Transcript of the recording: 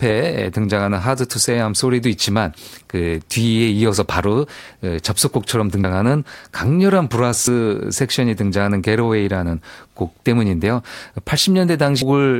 앞에 등장하는 하드 투 세이 암 소리도 있지만 그 뒤에 이어서 바로 접속곡처럼 등장하는 강렬한 브라스 섹션이 등장하는 게로웨이라는 곡 때문인데요. 80년대 당시 곡을